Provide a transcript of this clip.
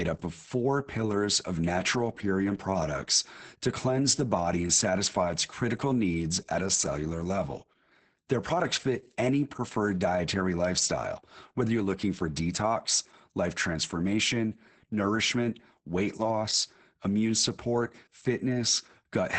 up of four pillars of natural Purium products to cleanse the body and satisfy its critical needs at a cellular level. Their products fit any preferred dietary lifestyle, whether you're looking for detox, life transformation, nourishment, weight loss, immune support, fitness, gut